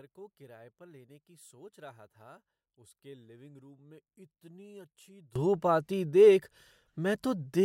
को किराए पर लेने की सोच रहा था, उसके लिविंग रूम में इतनी अच्छी धूप आती देख मैं तो